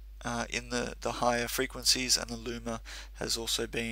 uh, in the, the higher frequencies and the luma has also been,